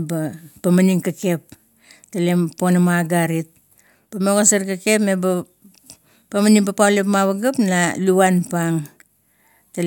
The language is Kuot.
pamnaing kekep tale man ponama agarit, pame ogosor kekep meba pamaning papot uliap na luvuan pang,